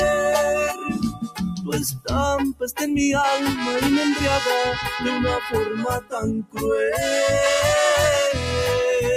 Tu estampa está en mi alma y me embriaga de una forma tan cruel.